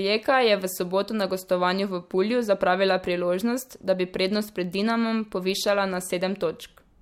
Rijeka je v soboto na gostovanju v Pulju zapravila priložnost, da bi prednost pred Dinamom povišala na sedem točk.